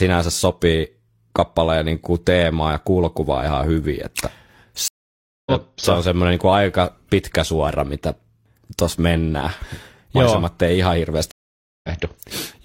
sinänsä sopii kappaleen niin kuin teemaa ja kulkuvaa ihan hyvin. Että se totta. Se, se on semmoinen niin kuin aika pitkä suora, mitä tuossa mennään maisemat Joo. ei ihan hirveästi vaihdu.